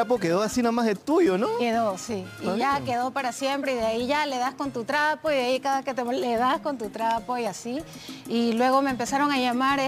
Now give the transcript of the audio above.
trapo quedó así nada más de tuyo, ¿no? Quedó, sí. Y ya quedó para siempre y de ahí ya le das con tu trapo y ahí cada que te le das con tu trapo y así. Y luego me empezaron a llamar